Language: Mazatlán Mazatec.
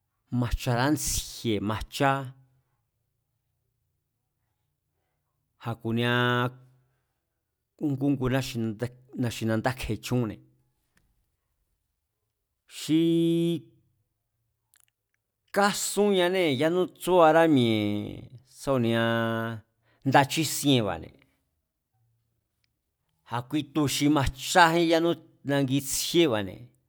Majcharántsji̱e̱ majchá, a̱ ku̱nia újngú újngu náxi̱nandá kje̱echúnne̱, xi kasúnñanée̱ yanú tsúará mi̱e̱ ndá chísienba̱ne̱, a̱ kui tu xi majchájín yánú nangi tsjíéba̱ne̱,